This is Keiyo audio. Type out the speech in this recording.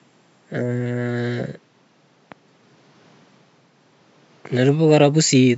nerupei kora pusiit